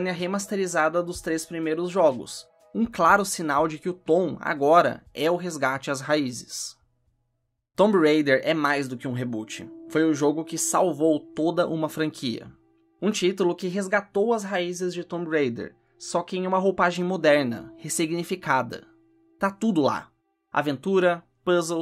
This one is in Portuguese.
remasterizada dos três primeiros jogos, um claro sinal de que o tom, agora, é o resgate às raízes. Tomb Raider é mais do que um reboot. Foi o jogo que salvou toda uma franquia. Um título que resgatou as raízes de Tomb Raider, só que em uma roupagem moderna, ressignificada. Tá tudo lá: aventura, puzzles,